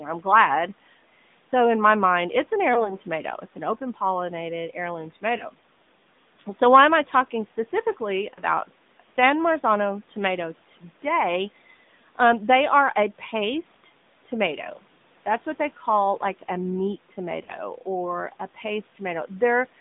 know, I'm glad. So in my mind, it's an heirloom tomato. It's an open pollinated heirloom tomato. So why am I talking specifically about San Marzano tomatoes today? Um, they are a paste tomato. That's what they call like a meat tomato or a paste tomato. They're